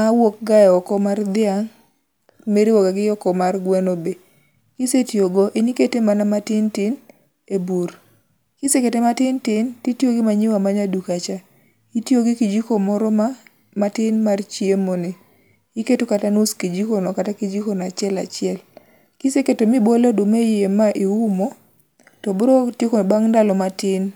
mawuokga e oko mar dhiang' miriwoga gi oko mar gweno be. Kisetiyogo, in ikete mana matintin e bur. Kisekete matintin titiyo gi manyiwa mar nyaduka cha, itiyo gi kijiko moro matin mar chiemoni, iketo kata nus kinjikono kata kijikono achiel achiel. Kiseketo mibole oduma e iye ma iumo to brotieko bang' ndalo matin